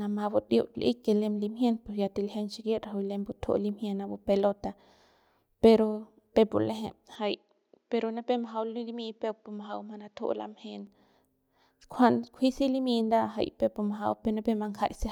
namat badiut li'ik que lem limjien pus ya tiljiañ xikit pu rajuik lem butuju'u limjien napu pelota pero jay peuk pu l'eje jay per nipep majau limy peuk pu majau manatju lamjen kujuan kujuy si limy nda jay peuk pu majau pero nipep mbanjay se